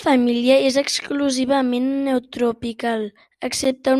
família és exclusivament neotropical, excepte